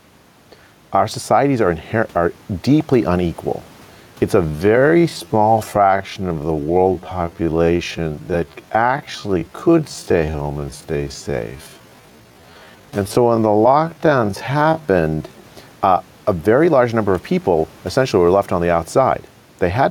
Our societies are, inher- are deeply unequal it's a very small fraction of the world population that actually could stay home and stay safe. And so when the lockdowns happened, uh, a very large number of people essentially were left on the outside. They had